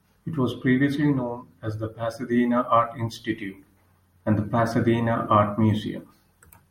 It was previously known as the Pasadena Art Institute and the Pasadena Art Museum.